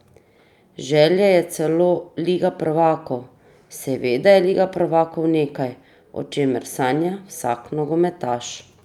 Želja je celo liga prvakov: "Seveda je liga prvakov nekaj, o čemer sanja vsak nogometaš.